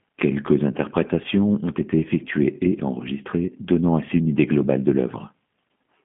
Quelques interprétations ont été effectuées et enregistrées, donnant ainsi une idée globale de l'œuvre.